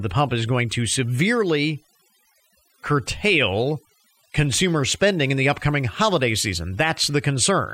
the pump is going to severely curtail consumer spending in the upcoming holiday season. That's the concern.